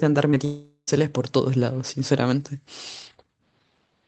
de andar metiendo aranceles por todos lados, sinceramente.